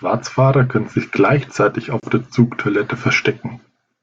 Schwarzfahrer können sich gleichzeitig auf der Zugtoilette verstecken?